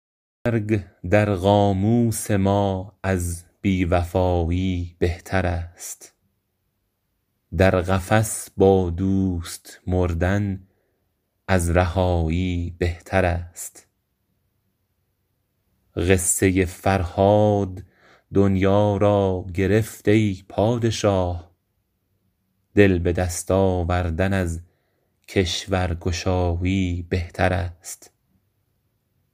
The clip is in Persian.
مرگ در قاموس ما از بیوفایی بهتر است در قفس با دوست مردن از رهایی بهتر است قصه فرهاد دنیا را گرفت ای پادشاه دل به دست آوردن از کشورگشایی بهتر است